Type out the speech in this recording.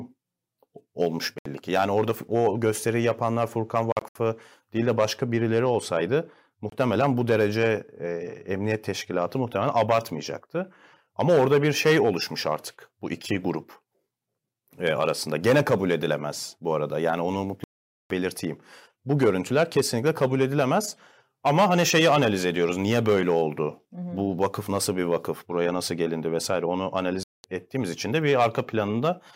olmuş belli ki. Yani orada o gösteriyi yapanlar Furkan Vakfı değil de başka birileri olsaydı muhtemelen bu derece e, emniyet teşkilatı muhtemelen abartmayacaktı. Ama orada bir şey oluşmuş artık bu iki grup e, arasında. Gene kabul edilemez bu arada. Yani onu mutlaka belirteyim. Bu görüntüler kesinlikle kabul edilemez. Ama hani şeyi analiz ediyoruz. Niye böyle oldu? Hı hı. Bu vakıf nasıl bir vakıf? Buraya nasıl gelindi vesaire. Onu analiz ettiğimiz için de bir arka planında